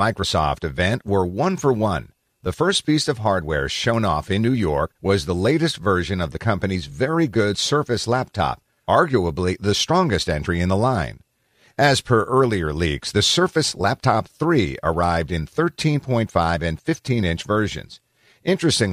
Microsoft event were one for one. The first piece of hardware shown off in New York was the latest version of the company's very good Surface laptop, arguably the strongest entry in the line. As per earlier leaks, the Surface Laptop 3 arrived in 13.5 and 15 inch versions. Interestingly,